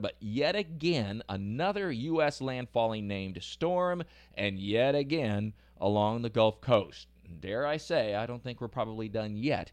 but yet again, another U.S. landfalling named storm, and yet again along the Gulf Coast. Dare I say, I don't think we're probably done yet